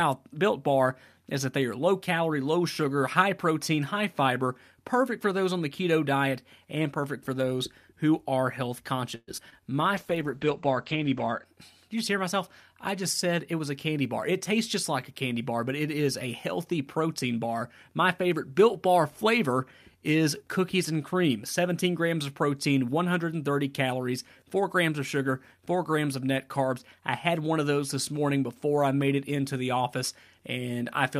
about Built Bar is that they are low calorie, low sugar, high protein, high fiber, perfect for those on the keto diet and perfect for those who are health conscious. My favorite Built Bar candy bar. Did you just hear myself? I just said it was a candy bar. It tastes just like a candy bar, but it is a healthy protein bar. My favorite Built Bar flavor is cookies and cream 17 grams of protein, 130 calories, 4 grams of sugar, 4 grams of net carbs. I had one of those this morning before I made it into the office, and I feel